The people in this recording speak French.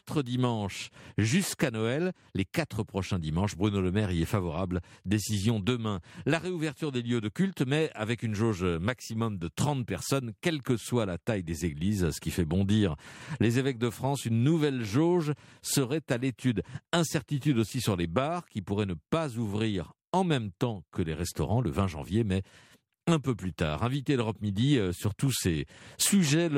quatre dimanches jusqu'à Noël, les quatre prochains dimanches, Bruno Le Maire y est favorable, décision demain. La réouverture des lieux de culte, mais avec une jauge maximum de 30 personnes, quelle que soit la taille des églises, ce qui fait bondir. Les évêques de France, une nouvelle jauge serait à l'étude. Incertitude aussi sur les bars qui pourraient ne pas ouvrir en même temps que les restaurants le 20 janvier, mais un peu plus tard. Invité l'Europe Midi euh, sur tous ces sujets, le